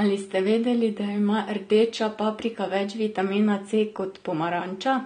Ali ste vedeli, da ima rdeča paprika več vitamina C kot pomaranča?